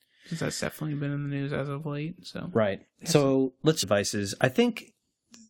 Because that's definitely been in the news as of late. So, right. So, let's devices. I think,